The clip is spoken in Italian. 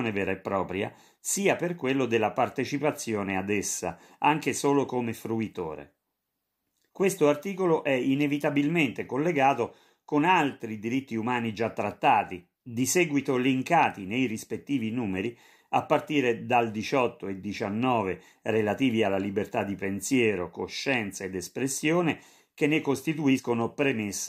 vera e propria, sia per quello della partecipazione ad essa, anche solo come fruitore. Questo articolo è inevitabilmente collegato con altri diritti umani già trattati, di seguito linkati nei rispettivi numeri, a partire dal 18 e 19 relativi alla libertà di pensiero, coscienza ed espressione che ne costituiscono premessa